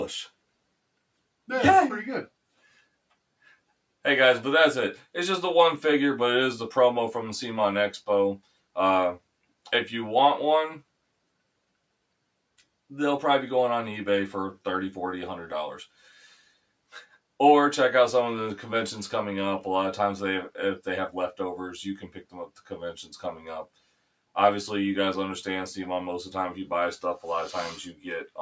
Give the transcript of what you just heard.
English. Yeah, yeah. pretty good. Hey guys, but that's it. It's just the one figure, but it is the promo from the CMON Expo. Uh, if you want one, they'll probably be going on eBay for $30, $40, $100. Or check out some of the conventions coming up. A lot of times, they if they have leftovers, you can pick them up at the conventions coming up obviously you guys understand CMON most of the time if you buy stuff a lot of times you get